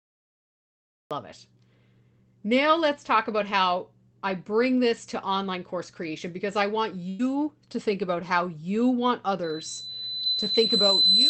love it. Now let's talk about how I bring this to online course creation because I want you to think about how you want others to think about you